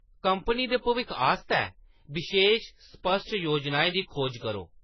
Company दे भविक्खै आस्तै बशेश, स्पश्ट योजनाएं दी खोज करो।